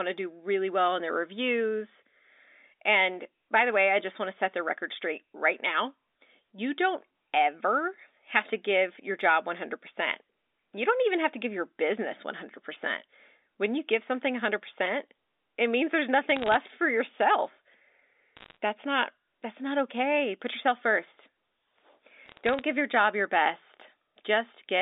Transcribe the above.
to do really well in their reviews. And by the way, I just want to set the record straight right now. You don't ever have to give your job 100%. You don't even have to give your business 100%. When you give something 100%, it means there's nothing left for yourself. That's not that's not okay. Put yourself first. Don't give your job your best. Just get